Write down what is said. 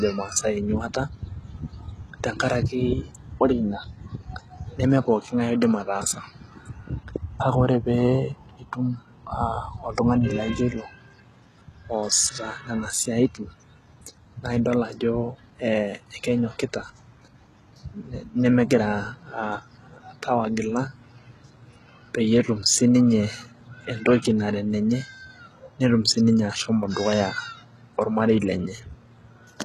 irmaasae enyuata. tenkataki ore Ina neme pookingae oidim ataasa. kake ore pee itum oltungani laijo ilo, eesita Nena siatin naa idol ajo ekenyokita. nemegira Tau agila, peyie etum sii ninye entoki nara enenye. netum sii ninye ashomo dukuya ormarei lenye.